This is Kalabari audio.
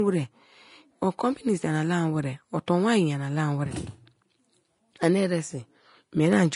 waai o companies nyana lam wai, o ton wa nyana lam waai anii eresi meni an